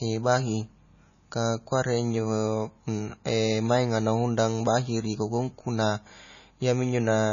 bahi ka kuare injo maenga naundang bahi ri kokongku na iyami injo na